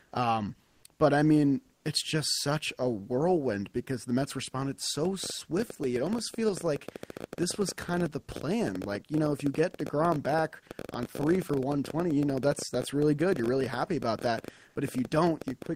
Um, but I mean, it's just such a whirlwind because the Mets responded so swiftly. It almost feels like this was kind of the plan. Like, you know, if you get DeGrom back on three for 120, you know, that's that's really good. You're really happy about that. But if you don't, you quickly